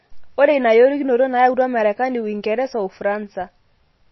Ore ina yorikinoto nayautwa Marekani, Uingereza o Ufaransa.